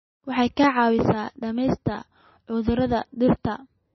Waxay ka caawisaa dhimista cudurrada dhirta.